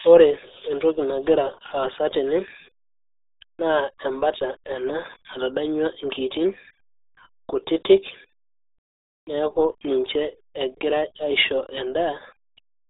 ore entoki nagira aasa tene naa embata ena natadanyua inkiitin kutitik neeku ninche egiray aisho endaa